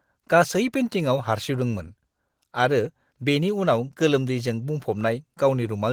गासै पेन्टिंआव हारसिउदोंमोन आरो बेनि उनाव गोलोमदैजों बुंफबनाय गावनि रुमालजों